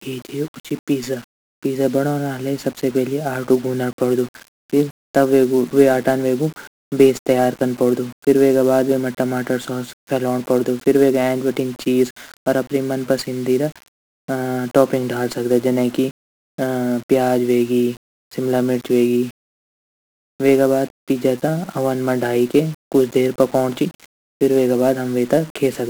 तू फुल कपड़ा ल्ये जने जैकेट वेगी हुड वेगी स्वेटर वेगी अगर यख गरम वोणु त मैं वे त बोलू की तू टी शर्ट शॉर्ट्स और मतलब हाफ कपड़ा